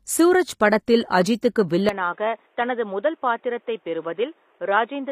சூரஜ் படத்தில் அஜித்துக்கு வில்லனாக தனது முதல் பாத்திரத்தைப் பெறுவதில் ராஜேந்திர